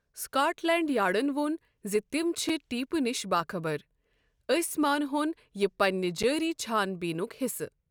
Scot land یارڈن وۄن زِ تِم چھِ 'ٹیپہِ نِش باخَبر، ٲسۍ مان ہون یہِ پننہِ جٲری چھان بیٖنُک حصہٕ'۔